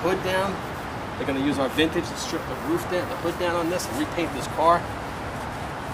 down. They're going to use our vintage to strip the roof down, the hood down on this and repaint this car.